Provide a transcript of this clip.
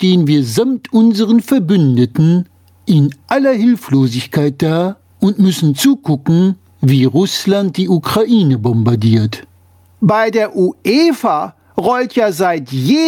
stehen wir samt unseren Verbündeten in aller Hilflosigkeit da und müssen zugucken, wie Russland die Ukraine bombardiert. Bei der UEFA rollt ja seit